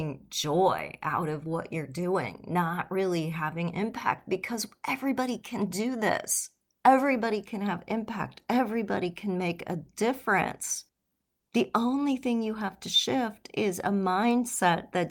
joy out of what you're doing, not really having impact because everybody can do this. Everybody can have impact, everybody can make a difference. The only thing you have to shift is a mindset that's